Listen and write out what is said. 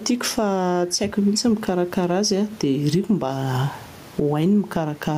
tiako fa tsy haiko mihintsy ny mikarakara azy dia iriko mba ho hay ny mikarakara